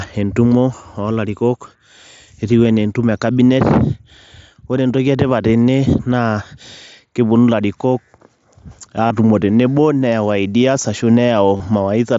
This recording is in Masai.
entumo olarikok etiu enaa entumo e cabinet, ore entoki e tipat tene naa keponu ilarikok atumo tenebo neyau ideas ashu neyau mawaidha